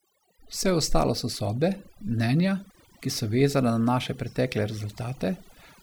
Vse ostalo so sodbe, mnenja, ki so vezana na naše pretekle rezultate,